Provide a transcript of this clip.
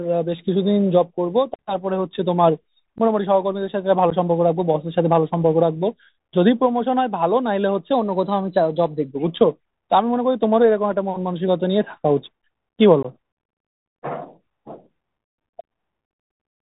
আহ, বেশ কিছুদিন জব করব তারপরে হচ্ছে তোমার মোটামুটি সহকর্মীদের সাথে একটা ভালো সম্পর্ক রাখবো বসের সাথে ভালো সম্পর্ক রাখবো যদি প্রমোশন হয় ভালো নাইলে হচ্ছে অন্য কোথাও আমি জব দেখবো বুঝছো তো আমি মনে করি তোমারও এরকম একটা মন মানসিকতা নিয়ে থাকা উচিত কি বলো